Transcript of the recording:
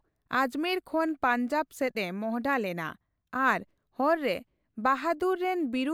ᱟᱡᱢᱮᱨ ᱠᱷᱚᱱ ᱯᱟᱸᱧᱡᱟᱵᱽ ᱥᱮᱫ ᱮ ᱢᱚᱦᱰᱟ ᱞᱮᱱᱟ, ᱟᱨ ᱦᱚᱨ ᱨᱮ ᱵᱟᱦᱟᱫᱩᱨ ᱨᱮᱱ ᱵᱤᱨᱩᱫᱷ